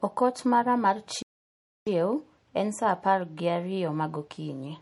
Okot mara mar chiew en saa apar gi ariyo ma gokinyi.